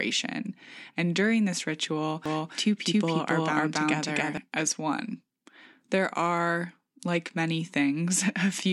celebration. And during this ritual, two people are bound together as one. There are like many things, a few